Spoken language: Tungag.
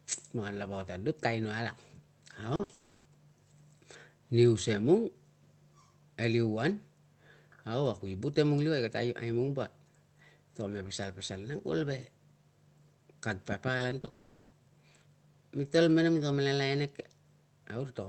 makanlava ka tadut ka aino alak, au kinius emung e liuan, au e kuibut emung luai, kate aimung bat. Tol pasal, pasal nang kuvul ve kag papa kala antok, mitol me, mitol me ka lain eke! Au ritol